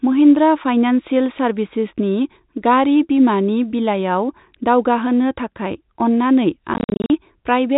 Mahindra financial सार्भिसेसनि गारि बीमानि बिलाइयाव दावगाहोनो थाखाय अन्नानै आंनि प्राइभेट